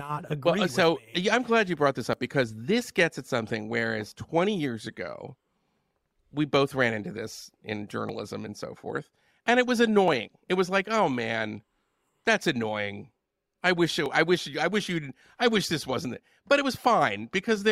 not agree? Uh, well, so I'm glad you brought this up because this gets at something. Whereas 20 years ago, we both ran into this in journalism and so forth. And it was annoying. It was like, oh man, that's annoying. I wish I wish you. I wish you I wish this wasn't it. But it was fine because